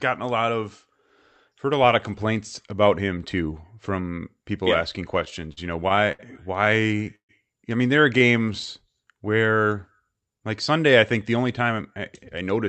gotten a lot of, heard a lot of complaints about him too from people yeah. asking questions. You know, why, why, I mean, there are games where, like Sunday, I think the only time I noticed